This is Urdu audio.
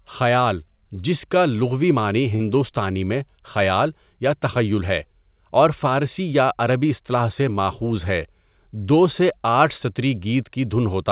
خیال، جس کا لغوی معنی ہندوستانی میں 'خیال' یا 'تخیل' ہے اور فارسی یا عربی اصطلاح سے ماخوذ ہے، دو سے آٹھ سطری گیت کی دھن ہوتا